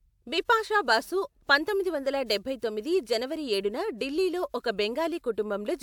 బిపాషా బాసు పంతొమ్మిది వందల డబ్బై తొమ్మిది జనవరి ఏడున ఢిల్లీలో ఒక బెంగాలీ కుటుంబంలో